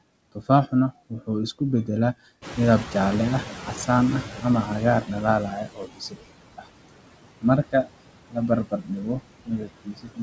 Tufaaxuna wuxuu isu beddelaa midab jaalle ah, casaan, ama cagaar dhalaalaya oo bisil ah, marka la barbardhigo midabkiisa inta